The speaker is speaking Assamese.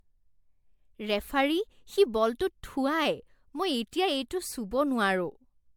ৰেফাৰী, সি বলটোত থুৱায়। মই এতিয়া এইটো চুব নোৱাৰোঁ।